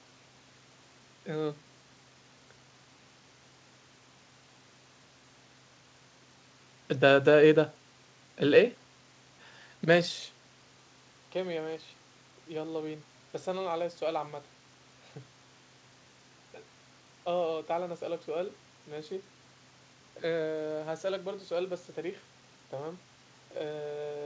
آه، ده ده إيه ده؟ الإيه؟ ماشي كيميا ماشي يلا بينا بس أنا اللي عليا السؤال عامة أه أه تعالى أنا أسألك سؤال ماشي أه... هسألك برضو سؤال بس تاريخ تمام أه...